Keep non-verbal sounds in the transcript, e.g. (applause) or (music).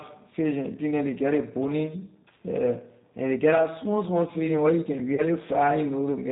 fish and thing neh ley get ley bony yeah and ley get la small small fish neh where you can really fry (hesitation) you know to make